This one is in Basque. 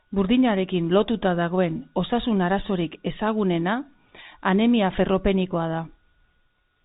Burdinarekin lotuta dagoen osasun arazorik ezagunena anemia ferropenikoa da.